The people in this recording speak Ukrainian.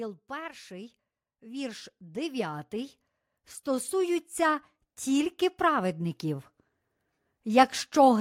перший, вірш 9 стосуються тільки праведників. Якщо